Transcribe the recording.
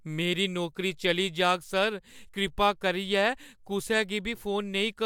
मेरी नौकरी चली जाह्‌ग, सर। कृपा करियै कुसै गी बी फोन नेईं